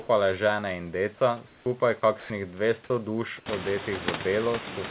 stopale žene in deca, skupaj kakšnih dvesto duš, odetih v belo, s